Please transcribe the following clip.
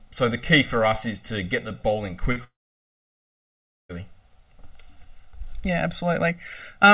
so the key for us is to get the ball in quickly Really. Yeah, absolutely. Um,